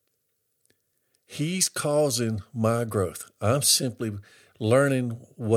He's causing my growth. I'm simply learning what